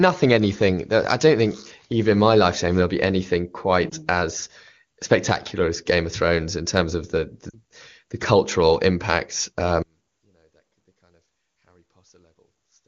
nothing, anything I don't think even in my lifetime, there'll be anything quite as spectacular as Game of Thrones in terms of the, the, the cultural impact, um, you know, that the kind of Harry Potter level